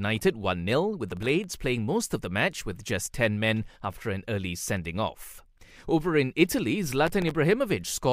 United 1-0 with the Blades playing most of the match with just 10 men after an early sending off. Over in Italy, Zlatan Ibrahimovic scored